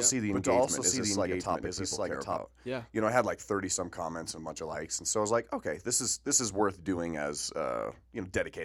yeah, but to also see the engagement. Is this like a topic people care about? Yeah. You know, I had like thirty some comments and a bunch of likes, and so I was like, okay, this is this is worth doing as uh, you know, dedicating